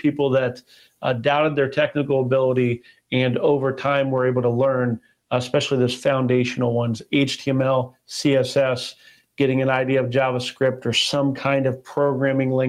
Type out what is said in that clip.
people that uh, doubted their technical ability and over time were able to learn, especially those foundational ones HTML, CSS, getting an idea of JavaScript or some kind of programming